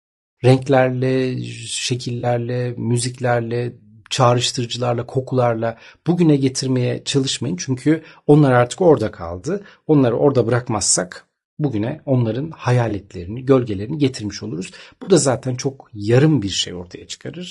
renklerle, şekillerle, müziklerle, çağrıştırıcılarla, kokularla bugüne getirmeye çalışmayın. Çünkü onlar artık orada kaldı. Onları orada bırakmazsak bugüne onların hayaletlerini, gölgelerini getirmiş oluruz. da zaten çok yarım bir şey ortaya çıkarır.